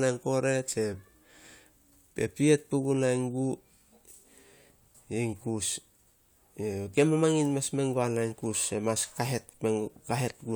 kore tse piet puguna in gu. Ke mamangin mes mengua na in kus. E mas Kahet kahet